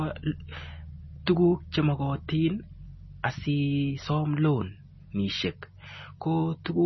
tukuk chemokotin asisom loan ko tukuk